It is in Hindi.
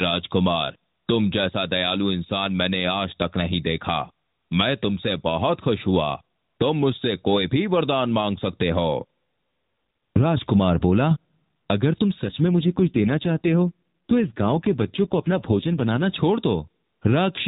राजकुमार तुम जैसा दयालु इंसान मैंने आज तक नहीं देखा मैं तुमसे बहुत खुश हुआ तुम मुझसे कोई भी वरदान मांग सकते हो राजकुमार बोला अगर तुम सच में मुझे कुछ देना चाहते हो तो इस गांव के बच्चों को अपना भोजन बनाना छोड़ दो राक्षस